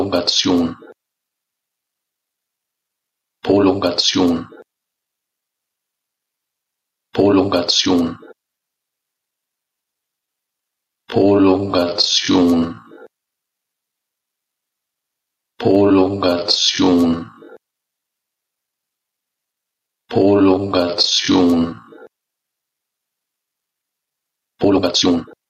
prolongation prolongation prolongation prolongation prolongation prolongation prolongation